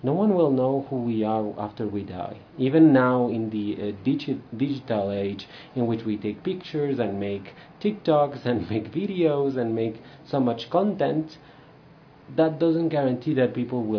no one will know who we are after we die. Even now, in the uh, digi- digital age, in which we take pictures and make TikToks and make videos and make so much content that doesn't guarantee that people will